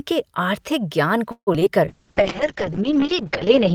के आर्थिक ज्ञान को लेकर पहलकदमी मेरे गले नहीं